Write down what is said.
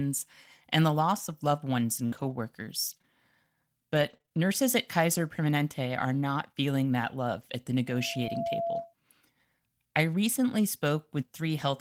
and the loss of loved ones and coworkers. But nurses at Kaiser Permanente are not feeling that love at the negotiating table. I recently spoke with three healthcare